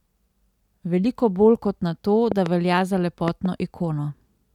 Veliko bolj kot na to, da velja za lepotno ikono.